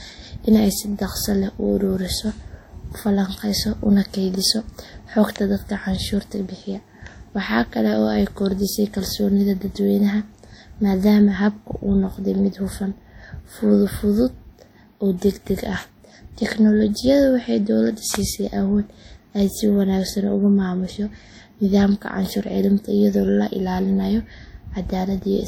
in ay si dhakhso leh u ururiso, u falanqeyso una kaydiso xogta dadka canshuurta bixiya. Waxaa kale oo ay kordhisay kalsoonida dadweynaha maadaama habka uu noqday mid hufan, fudud oo degdeg ah. Teknoolojiyadu waxay dowladda siisay awood ay si wanaagsan ugu maamusho nidaamka canshuur celinta iyadoo la ilaalinayo caddaaladda iyo